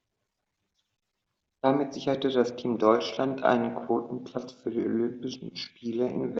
Damit sicherte das Team Deutschland einen Quotenplatz für die Olympischen Spiele in